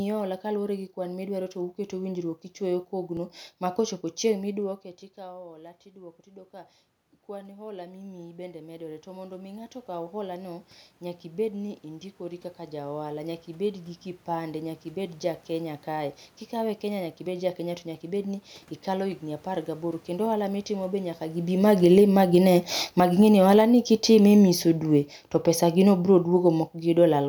ola kaluore gi kwan mi idwaro to uketo winjruok ,ti ichwoyo kogno ma ko ocopo chieng mi idwoke, ti ikawo ola to idwoko ti iyudo ka kwan ola mi imiyi bende medre to mondo mi ng'ato kaw ola no nyaka ibed ni indokori kaka ja ohala, nyaka ibed ja kenya kae ki ikaewe kenya tio nyaka ibed jakenya to nyaka bed ni ikalo ja higni apar ga aboro kendo ohala mi itimo to be nyaka gi bi ma gi ne ni ohala ni ki itimo e miso dwe to pesa gi no biro dwogo ma ok gi yudo lal